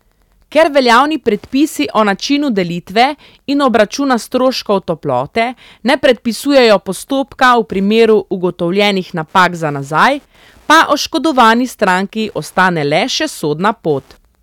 Ker veljavni predpisi o načinu delitve in obračuna stroškov toplote, ne predpisujejo postopka v primeru ugotovljenih napak za nazaj, pa oškodovani stranki ostane le še sodna pot.